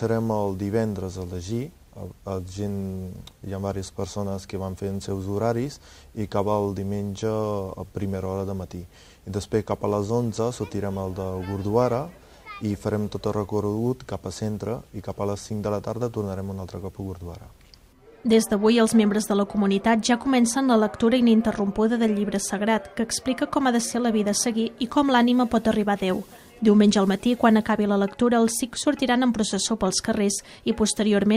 començarem el divendres a llegir a gent, hi ha diverses persones que van fent els seus horaris i cap al diumenge a primera hora de matí. I després cap a les 11 sortirem el de Gurduara i farem tot el recorregut cap a centre i cap a les 5 de la tarda tornarem un altre cop a Gurduara. Des d'avui, els membres de la comunitat ja comencen la lectura ininterrompuda del llibre sagrat, que explica com ha de ser la vida a seguir i com l'ànima pot arribar a Déu. Diumenge al matí, quan acabi la lectura, els SIC sortiran en processó pels carrers i posteriorment